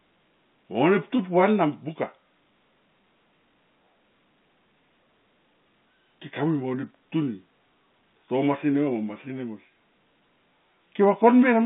Mone ptu puana buka, keka mui mone ptuni to masi nema mo masi nema siam ke va kon mer